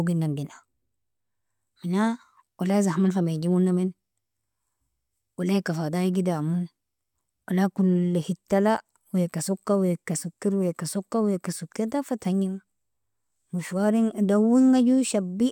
dogin gena mina, wala zahmal famenjimonamin wala ika fadaigidamo wala kulo hitala weka soka weka sokir weka soka weka sokintan fa tajnimo mshwaringa dawoinga jo shabi